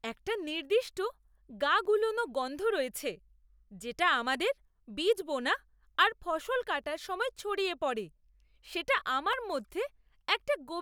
একটা নির্দিষ্ট গা গুলোনো গন্ধ রয়েছে যেটা আমাদের বীজ বোনা আর ফসল কাটার সময় ছড়িয়ে পড়ে, সেটা আমার মধ্যে একটা